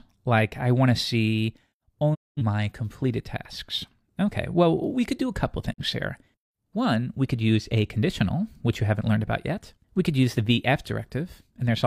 Like I want to see only my completed tasks. Okay, well, we could do a couple things here. One, we could use a conditional, which you haven't learned about yet. We could use the v-if directive, and there's